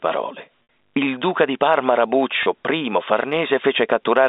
parole. Il duca di Parma Rabuccio, primo farnese, fece catturare